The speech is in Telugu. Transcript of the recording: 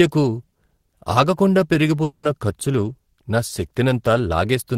విద్యకు ఆగకుండా పెరిగిపోతున్న ఖర్చులు నా శక్తినంతా లాగేస్తున్నట్టు